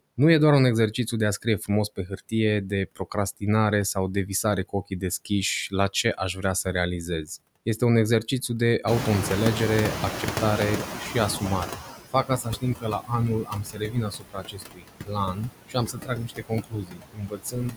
nu e doar un exercițiu de a scrie frumos pe hârtie, de procrastinare sau de visare cu ochii deschiși la ce aș vrea să realizez. Este un exercițiu de autoînțelegere, acceptare și asumare. Fac asta știind că la anul am să revin asupra acestui plan și am să trag niște concluzii, învățând